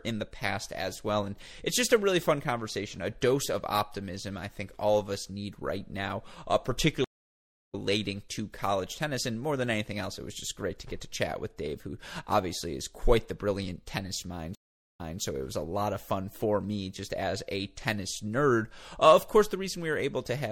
in the past as well. And it's just a really fun conversation, a dose of optimism I think all of us need right now, uh, particularly relating to college tennis. And more than anything else, it was just great to get to chat with Dave, who obviously is quite the brilliant tennis mind. So it was a lot of fun for me just as a tennis nerd. Uh, of course, the reason we are able to have